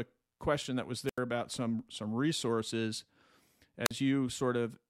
the question that was there about some some resources as you sort of